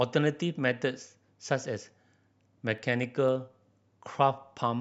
alternative methods such as mechanical pump